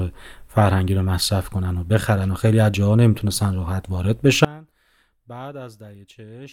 فرهنگی رو مصرف کنن و بخرن و خیلی از جاها نمیتونستن راحت وارد بشن بعد از دهه چه